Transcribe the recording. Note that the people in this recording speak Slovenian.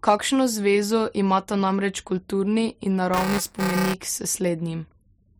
Kakšno zvezo imata namreč kulturni in naravni spomenik s slednjim?